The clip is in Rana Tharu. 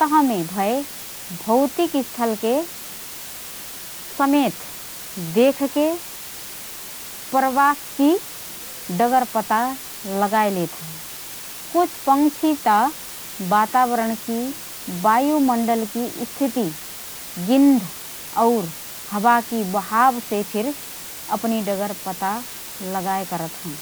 सतहमे भए भौतिक स्थलके समेत देखके प्रवासकी डगर पता लगाए लेतहएँ । कुछ पक्षी त वातावरणकी वायु मण्डलकी स्थिति, गिन्ध और हावाकी वहावसे फिर अपनि डगर पता लगाए करत हएँ